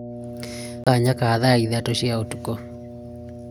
kaanya ka thaa ithatũ cia ũtukũ